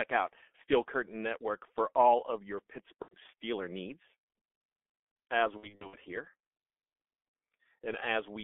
out Steel Curtain Network for all of your Pittsburgh Steeler needs as we do it here and as we